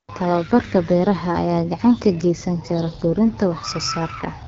Tababarka beeraha ayaa gacan ka geysan kara kordhinta wax soo saarka.